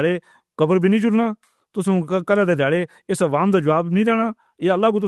قبر بھی نہیں۔ چلنا تو ایس سوال کا جواب نہیں دینا۔ یہ اللہ کا